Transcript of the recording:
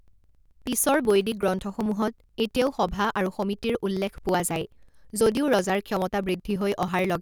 পিছৰ বৈদিক গ্ৰন্থসমূহত এতিয়াও সভা আৰু সমিতিৰ উল্লেখ পোৱা যায়, যদিও ৰজাৰ ক্ষমতা বৃদ্ধি হৈ অহাৰ লগে